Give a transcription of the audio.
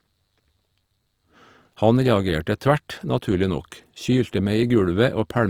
Han reagerte tvert, naturlig nok, kylte meg i gulvet og